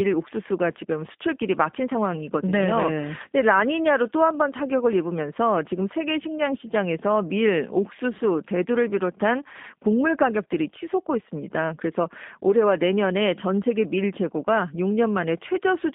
밀 옥수수가 지금 수출길이 막힌 상황이거든요. 네네. 네. 근데 라니냐로 또 한 번 타격을 입으면서 지금 세계 식량 시장에서 밀, 옥수수, 대두를 비롯한 곡물 가격들이 치솟고 있습니다. 그래서 올해와 내년에 전 세계 밀 재고가 6년 만에 최저